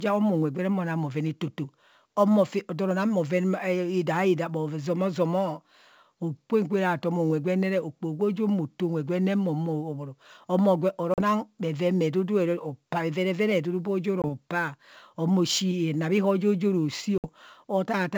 ja ohuma unwe gwene mo nang bhoven etoto, ohumo gwe mo ro na bhove idaida, zamo zamo, okpa gwe okpoho kwo jo humu mo taa unwe gwen ne mo bharo, ohumo gwe oro na bhoven bhe dudu o. Opaa bhevenevene bhedudu bho ji ro paa ohumo shii bhenabhe ihoo jo jo ro shii o, ataa taa